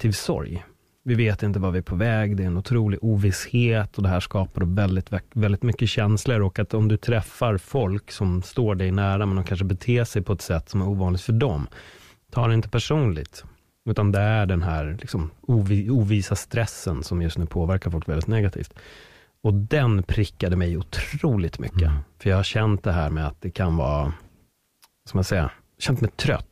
sorg. Vi vet inte vad vi är på väg, det är en otrolig ovisshet och det här skapar väldigt, väldigt mycket känslor och att om du träffar folk som står dig nära, men de kanske beter sig på ett sätt som är ovanligt för dem, ta det inte personligt, utan det är den här liksom ovisa stressen som just nu påverkar folk väldigt negativt. Och den prickade mig otroligt mycket, mm. för jag har känt det här med att det kan vara, som jag säger, känt mig trött